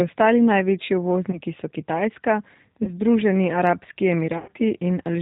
Preostali največji uvozniki so Kitajska, Združeni arabski emirati in